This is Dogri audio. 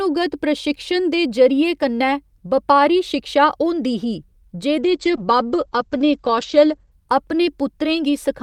प्रशिक्षण दे जरिये कन्ने बपारी शिक्षा होंदी ही जेह्‌‌‌दे च बब्ब अपने कौशल अपने पुत्तरें गी